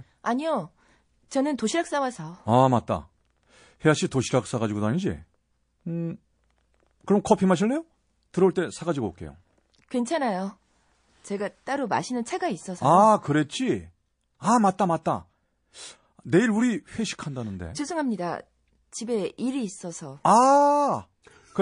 아니요. 저는 도시락 싸와서. 아, 맞다. 혜아 씨 도시락 싸가지고 다니지? 음, 그럼 커피 마실래요? 들어올 때 사가지고 올게요. 괜찮아요. 제가 따로 마시는 차가 있어서. 아, 그랬지? 아, 맞다, 맞다. 내일 우리 회식한다는데. 죄송합니다. 집에 일이 있어서. 아,